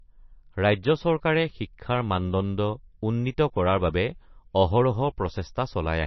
ৰাজ্য চৰকাৰে শিক্ষাৰ মানদণ্ড উন্নীত কৰাৰ বাবে অহৰহ প্ৰচেষ্টা চলাই